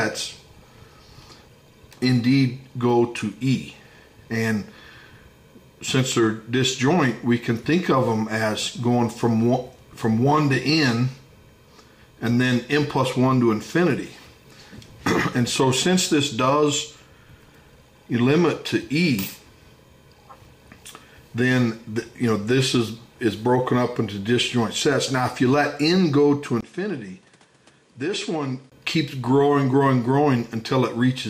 sets, indeed go to E. And since they're disjoint, we can think of them as going from one, from one to n, and then n plus one to infinity. and so, since this does limit to e, then the, you know this is is broken up into disjoint sets. Now, if you let n go to infinity, this one keeps growing, growing, growing until it reaches